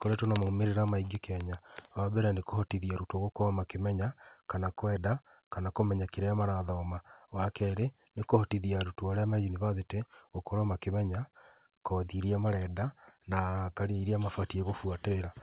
ĩkoretwo na maumĩrĩra maingĩ Kenya wa mbere nĩ kũhotithio arutwo gũkorwo makĩmenya kana kwenda kana kũmenya kĩrĩa marathoma wa kerĩ nĩ kũhotithia arutwo arĩa marĩ yunibacĩtĩ gũkorwo makĩmenya kothi iria marenda na carrier iria mabatie gũbuatĩrĩra,